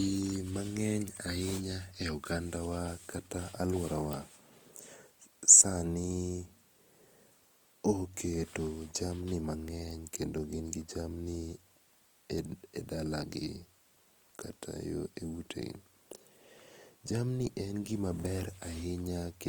mang'eny ahinya e ogandawa kata aluorawa sani oketo jamni mang'eny kendo gin gi jamni edalagi kata eutegi. Jamni en gima ber ahinya ke